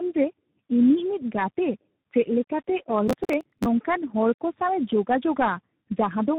ᱡᱮ, ᱤᱧᱤᱡ ᱢᱤᱫ ᱜᱟᱛᱮ ᱪᱮᱫ ᱞᱮᱠᱟᱛᱮ ᱚᱞᱜᱚᱥᱛᱮ ᱱᱚᱝᱠᱟᱱ ᱦᱚᱲ ᱠᱚ ᱥᱟᱶᱮ ᱡᱳᱜᱟᱡᱳᱜᱽᱼᱟ ᱡᱟᱦᱟᱸ ᱫᱚ